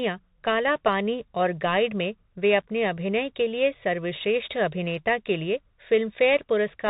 काला पानी और गाइड में वे अपने अभिनय के लिए सर्वश्रेष्ठ अभिनेता के लिए फ़िल्मफ़ेयर पुरस्कार